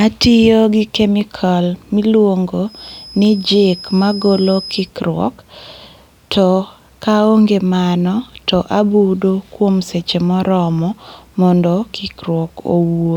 Atiyo gi kemikol mi iluongo ni jik, magolo kikruok to ka onge mano, to abudo kuom seche mo oromo mondo kikruok owuogi.